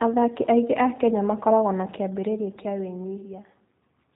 Athaki aingĩ a Kenya makoragwo na kĩambĩrĩria kĩa wĩnyihia.